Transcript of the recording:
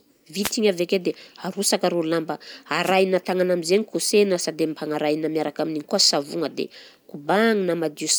vita igny avy akeo dia arosaka rô lamba, arahina tagnana am'zegny, kosehina sady ampagnarahina miaraka amin'iny koa savogna dia kobagnina madio